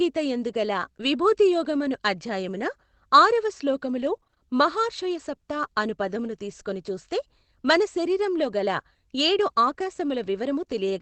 యందుగల విభూతియోగమనుఅధ్యాయమున ఆరవ శ్లోకములో మహార్షయ సప్త అను పదమును తీసుకొని చూస్తే మన శరీరములోగల ఏడు ఆకాశముల వివరము తెలియ